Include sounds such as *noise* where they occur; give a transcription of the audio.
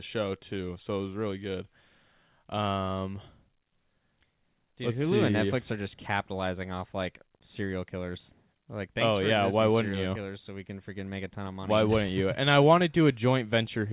show too, so it was really good. Um, dude, Hulu see. and Netflix are just capitalizing off like serial killers. Like, oh, thanks oh, for yeah, why wouldn't serial you? killers, so we can freaking make a ton of money. Why wouldn't you? *laughs* And I want to do a joint venture